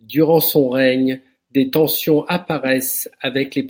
Durant son règne, des tensions apparaissent avec les